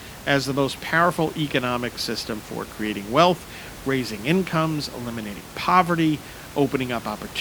as the most powerful economic system for creating wealth, raising incomes, eliminating poverty, opening up